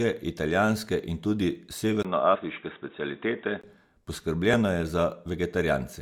italijanske in tudi severnoafriške specialitete, poskrbljeno je za vegetarijance.